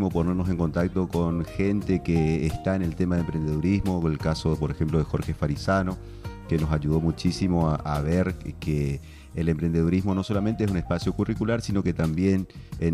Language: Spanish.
ponernos en contacto con gente que está en el tema de emprendedurismo, el caso, por ejemplo, de Jorge Farizano que nos ayudó muchísimo a, ver que el emprendedurismo no solamente es un espacio curricular, sino que también en